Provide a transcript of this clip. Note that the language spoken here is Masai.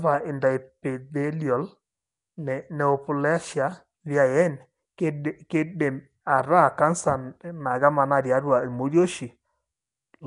Vulvar intraepithelial neoplasia(VIN) kindim ataa canser na kemana tiatua ilmorioshi